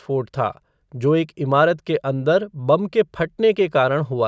विस्फोट था, जो एक इमारत के अंदर बम के फटने के कारण हुआ